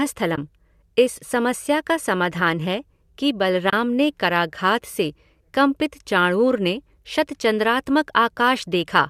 नभस्थलं, इस समस्या का समाधान है कि बलराम के कराघात से कम्पित चाणूर ने शतचंद्रात्मक आकाश देखा।